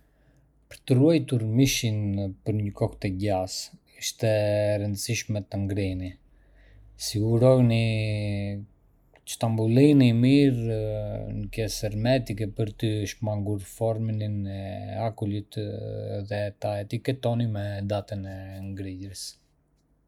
Për të ruajtur mishin për një kohë të gjatë, është e rëndësishme ta ngrini. Sigurohuni që ta mbyllni mirë në qese hermetike për të shmangur formimin e akullit dhe ta etiketoni me datën e ngrirjes.